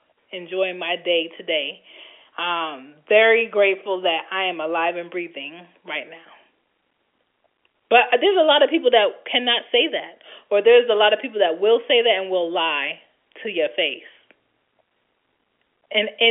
enjoying my day today. Um, very grateful that I am alive and breathing right now. But there's a lot of people that cannot say that, or there's a lot of people that will say that and will lie to your face. And